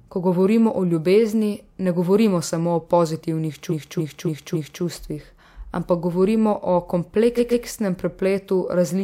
Ko govorimo o ljubezni, ne govorimo samo o pozitivnih čustvih, ampak govorimo o kompleksnem prepletu